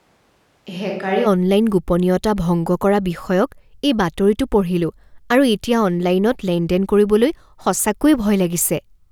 হেকাৰে online গোপনীয়তা ভংগ কৰা বিষয়ক এই বাতৰিটো পঢ়িলোঁ আৰু এতিয়া অনলাইনত লেনদেন কৰিবলৈ সঁচাকৈয়ে ভয় লাগিছে।